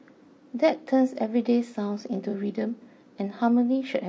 that turns everyday sounds into rhythm and harmony should